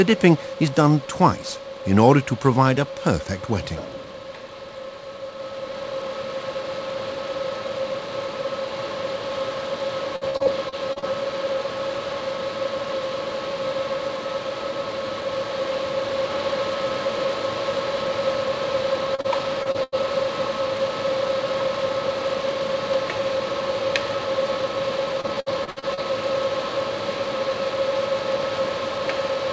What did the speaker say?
dipping is done twice in order to provide a perfect wetting.